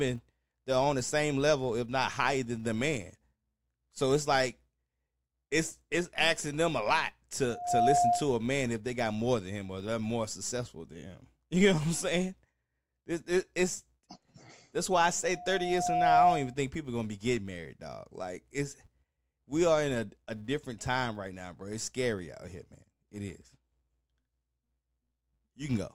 women that are on the same level, if not higher than the man. So it's like it's it's asking them a lot to to listen to a man if they got more than him or they're more successful than him. You know what I'm saying? It's, it's that's why I say 30 years from now, I don't even think people are gonna be getting married, dog. Like it's we are in a, a different time right now, bro. It's scary out here, man. It is. You can go.